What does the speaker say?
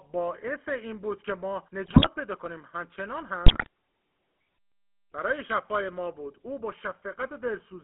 باعث این بود که ما نجات پیدا کنیم همچنان هم برای شفای ما بود او با شفقت و دلسوزی